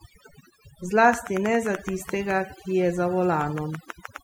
Zlasti ne za tistega, ki je za volanom.